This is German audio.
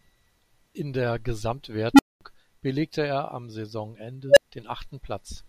In der Gesamtwertung belegte er am Saisonende den achten Platz.